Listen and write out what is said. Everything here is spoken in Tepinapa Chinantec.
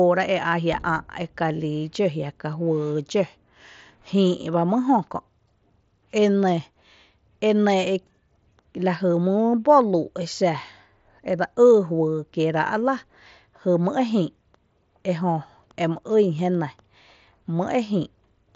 oora eajiⱥ’ ä’ kalíi dxǿ jiaka juyy dxǿ jïï’ bá mýejö kö’ enɇ, enɇ lajy mýyý boluu’ exa edse ýý juyy kieera’ lⱥ jy mý ejïï’ ejö emy ýn jenɇ mýyý e jïï’.